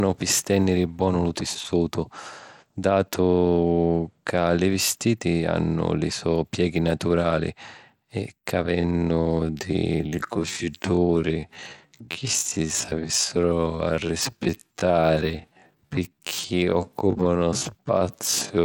pi stènniri bonu lu tissutu. Datu ca li vistiti hannu li so' pieghi naturali ca vennu di li cucituri, chisti s’avìssiru a rispittari, picchì òccupanu spaziu